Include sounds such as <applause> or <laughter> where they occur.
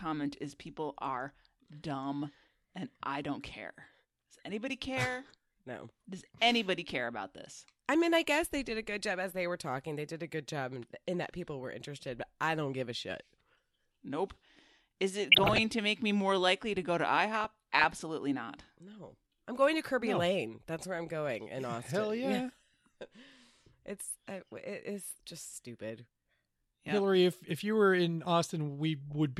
comment is people are dumb and I don't care. Does anybody care? <laughs> no. Does anybody care about this? I mean, I guess they did a good job as they were talking. They did a good job in, that people were interested, but I don't give a shit. Nope. Is it going no. to make me more likely to go to IHOP? Absolutely not. No. I'm going to Kerbey no. Lane. That's where I'm going in <laughs> Austin. Hell yeah. <laughs> It's uh, it is just stupid. Yeah. Hillary, if if you were in Austin, we would